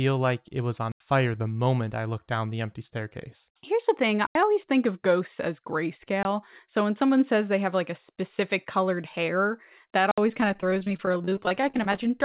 feel like it was on fire the moment I looked down the empty staircase. Here's the thing I always think of ghosts as grayscale. So when someone says they have like a specific colored hair, that always kind of throws me for a loop. Like I can imagine